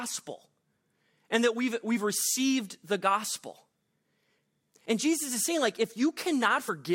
gospel, and that we've, we've received the gospel. And Jesus is saying, like, if you cannot forgive